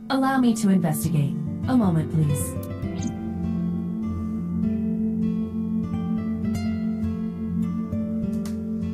Allow me to investigate. A moment, please.